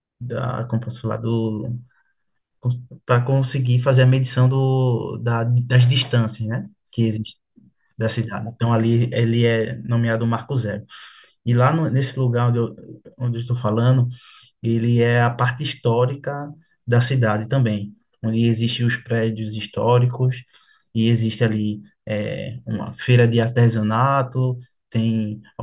da, como posso falar, do, para conseguir fazer a medição do, da, das distâncias, né? Que existem da cidade. Então ali ele é nomeado Marco Zero. E lá no- nesse lugar onde eu, onde eu estou falando, ele é a parte histórica da cidade também, onde existem os prédios históricos e existe ali é, uma feira de artesanato, tem